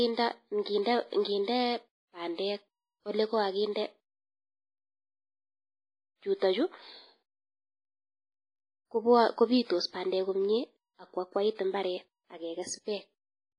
singindee bandek ole kikokindee chuton chu kobitos bandek komie ak akwait imbaret ak keges beek